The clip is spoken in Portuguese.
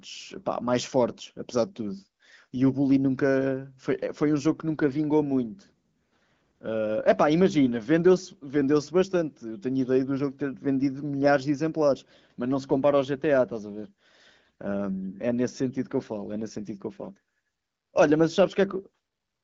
epá, mais fortes, apesar de tudo. E o Bully nunca... Foi, foi um jogo que nunca vingou muito. É epá, imagina, vendeu-se vendeu-se bastante. Eu tenho ideia do jogo ter vendido milhares de exemplares, mas não se compara ao GTA, estás a ver? Ah, é nesse sentido que eu falo, é nesse sentido que eu falo. Olha, mas sabes o que é que. eu-